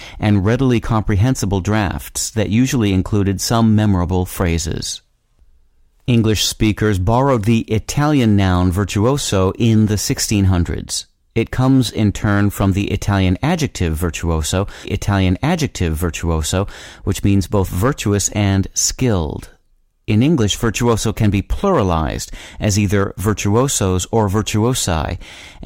and readily comprehensible drafts that usually included some memorable phrases. English speakers borrowed the Italian noun virtuoso in the 1600s. It comes in turn from the Italian adjective virtuoso, which means both virtuous and skilled. In English, virtuoso can be pluralized as either virtuosos or virtuosi,